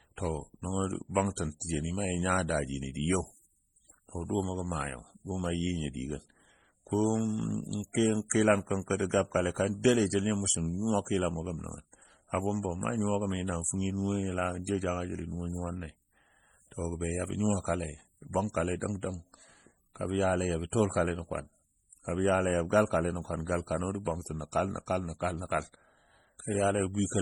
to nəngɔ jə bwangtən tijen na jə nya daa jini jə you. To dʊʊmo gə maa nyo, dʊʊmoo a yɨ nyo dɨgən ko n kilang kənko jə gabkale kan doue jəl nyo mo sən nyuwa kilamɔ gəm nəngən, a bʊmbɔ. Naan nyuwagəmi namfəng nuwo la jou jangajəli nuwo nyuwanle. To gə be yaɓɔ nyuwa kale, bwangkale dəng dəng kabɔ yale yabɔ tuwolkale nən kwan. Kabɔ yale yabɔ galkale nən kwan, galkano jə bwantən nən kal nən kal nən kal. Ka jə yale yajə gwikale